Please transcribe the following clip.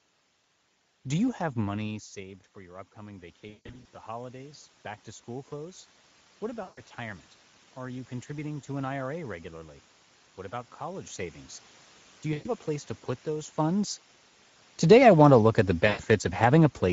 Do you have money saved for your upcoming vacation, the holidays, back to school clothes? What about retirement? Are you contributing to an IRA regularly? What about college savings? Do you a place to put those funds? Today, I want to look at the benefits of having a place